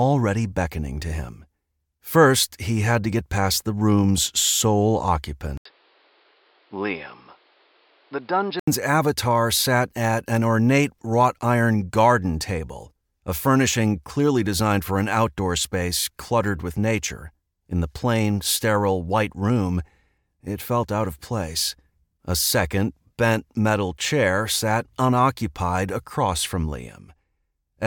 already beckoning to him. First, he had to get past the room's sole occupant, Liam. The dungeon's avatar sat at an ornate wrought iron garden table, a furnishing clearly designed for an outdoor space cluttered with nature. In the plain, sterile, white room, it felt out of place. A second, bent metal chair sat unoccupied across from Liam.